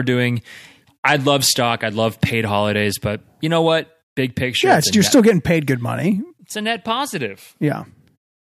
doing i love stock i love paid holidays but you know what big picture yeah it's, it's you're net, still getting paid good money it's a net positive yeah